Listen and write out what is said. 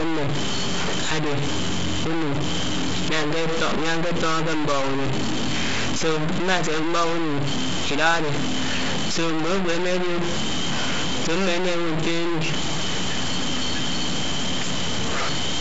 ánném àdé unén nágná nké tónhó mbóg unén so mmásě mbóg àdá bó ntó mmi